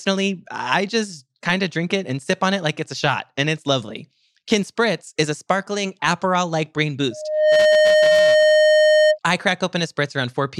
Personally, I just kind of drink it and sip on it like it's a shot, and it's lovely. Kin Spritz is a sparkling Aperol like brain boost without the crash or hangover. I crack open a spritz around 4